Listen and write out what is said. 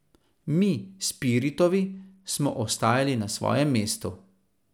Mi, Spiritovi, smo ostajali na svojem mestu.